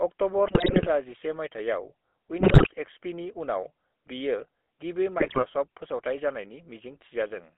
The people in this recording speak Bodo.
अक्टबर 2001 मायथायाव उइनदस एक्स.पि. नि उनाव बेयो गिबि मायक्रसफ्ट फोसावथाय जानायनि मिजिं थिजादों।